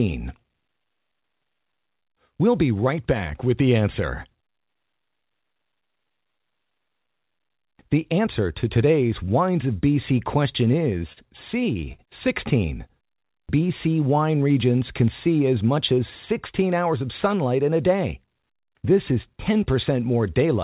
We'll be right back with the answer. The answer to today's Wines of BC question is C, 16. BC wine regions can see as much as 16 hours of sunlight in a day. This is 10% more daylight